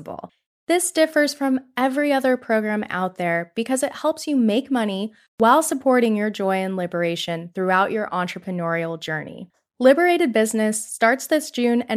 This differs from every other program out there because it helps you make money while supporting your joy and liberation throughout your entrepreneurial journey. Liberated Business starts this June and